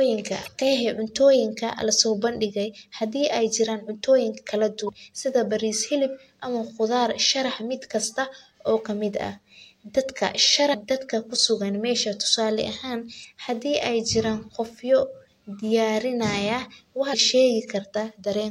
cuntoyinka, qeexi cuntoyinka laso bandige hadii ee jiran cuntoyinka kala duwan, sitha baris hilib ama qudhaar, sharax miid kasta oo kamiid ah, dadka, sharax dadka mesha ku sugan, tusala ahan hadii ee jiran qofyo diyarinaya waxaa kashegi kartaa